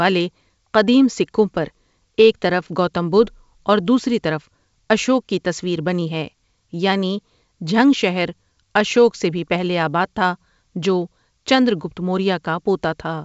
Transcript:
والے قدیم سِکوں پر ایک طرف گوتم بدھ اور دوسری طرف اشوک کی تصویر بنی ہے یعنی جھنگ شہر اشوک سے بھی پہلے آباد تھا جو چندر گپت موریا کا پوتا تھا۔